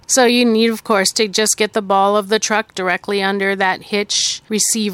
So you need, of course, to just get the ball of the truck directly under that hitch receiver